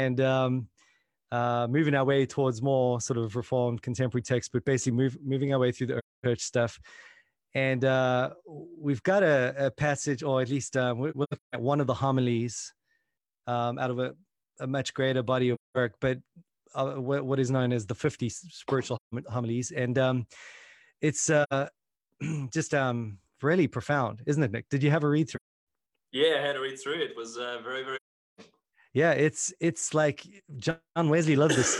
and um, uh, moving our way towards more sort of reformed contemporary texts, but basically move, moving our way through the early church stuff. And uh, we've got a, a, passage, or at least uh, we're looking at one of the homilies um, out of a, a, much greater body of work, but uh, what is known as the 50 spiritual hom- homilies. And um, it's uh, just um, really profound, isn't it, Nick? Did you have a read through Yeah, I had a read through it. It was uh, very, very yeah, it's it's like John Wesley loved this